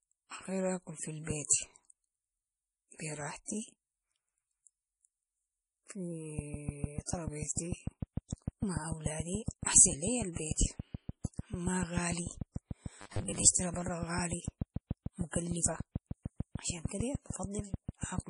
اخير اكل في البيت، بي راحتي في طربيظتي مع أولادي، أحسن لي البيت و ما غالي حق الاشترا برا غالي، مكلفة، عشان كدي بفضل أكل